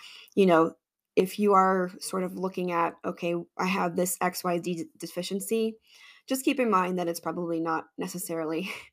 you know, if you are sort of looking at, okay, I have this XYZ deficiency, just keep in mind that it's probably not necessarily